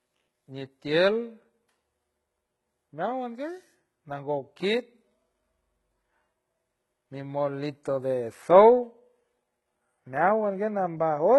ñitiel meowan guuey nanga ukit mi molito de sow meowan ndaj majos